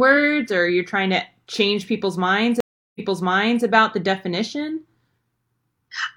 words or you're trying to change people's minds about the definition?